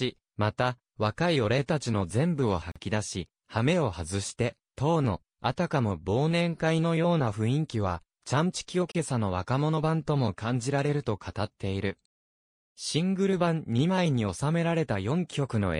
し、また、若いお礼たちの全部を吐き出し、羽目を外して、等の、あたかも忘年会のような雰囲気は、チャンチキオケサの若者版とも感じられると語っている。シングル版2枚に収められた4曲の